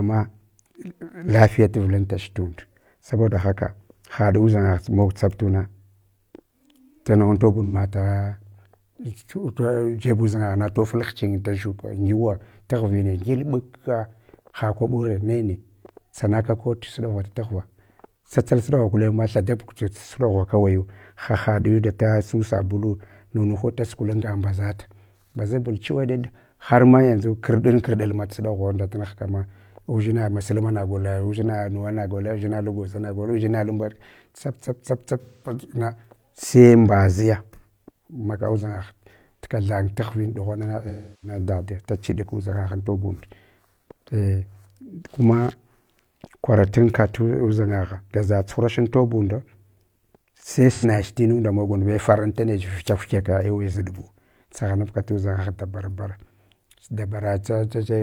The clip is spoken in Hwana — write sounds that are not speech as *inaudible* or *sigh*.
lafiya tavlantache fund. Saboda haka, naɗudʒanga mog tsabtuna tunughan tohunda, *hesitation* jebu ʒangagh toful tuchinge, tadʒuka, ngiwa taghvine girbuka ha kwaɓure nene, tsana kot suɗaghuva taghva, tsatsal suɗa ghuva gulenma thadab k tsats suɗaghuva thawayu, hahaɗun da da su sabulu, nunu ha da sukul anga mbaʒata. Mbaʒabal chuweɗeɗ. Harma yanʒu kirɗankirdal ma suɗaghurunda tamughkama udʒing masulmana gola, udʒina nuwa gola, udʒinala gwaozana gola, udʒinalan bov tsap, tsap, tsap tsapna sai mbaziya maga udʒangagh tkathang taghvin ɗughana na, a dada da chuɗu ziragh antobonda, ei kuma kwaratunka tunʒangagsha, baʒa tsuhurachi antobon ei faranta nech vukyak vukyakwa ewe, zuelbu tsaghanabka tudʒangagh dabar bana, dabara tsatsache